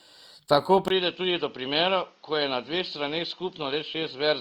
Tako pride tudi do primerov, ko je na dveh straneh skupno le šest